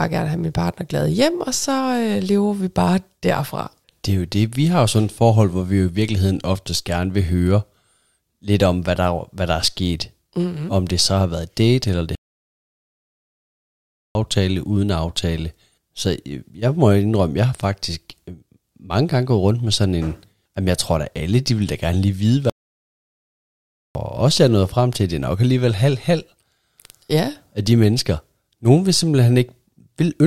gerne have min partner glad hjem, og så øh, lever vi bare derfra. Det er jo det. Vi har jo sådan et forhold, hvor vi jo i virkeligheden oftest gerne vil høre lidt om, hvad der, hvad der er sket. Mm-hmm. Om det så har været date, eller det aftale, uden aftale. Så øh, jeg må indrømme, jeg har faktisk øh, mange gange gået rundt med sådan en, jamen jeg tror da alle, de vil da gerne lige vide, hvad tror også, jeg nået frem til, at det er nok alligevel halv-halv ja. af de mennesker, nogen vil simpelthen ikke, vil